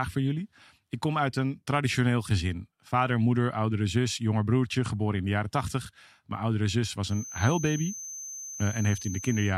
voor jullie. Ik kom uit een traditioneel gezin. Vader, moeder, oudere zus, jonger broertje, geboren in de jaren 80. Mijn oudere zus was een huilbaby eh, en heeft in de kinderjaren